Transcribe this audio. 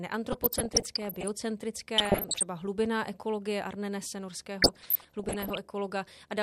neantropocentrické, biocentrické, třeba hlubiná ekologie Arnenese, norského hlubiného ekologa a